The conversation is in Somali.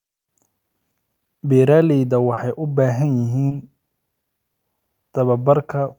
Beeralayda waxay u baahan yihiin tababar